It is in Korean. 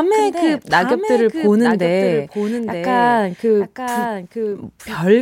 근데 밤에 그 낙엽들을 보는데 약간 그 부,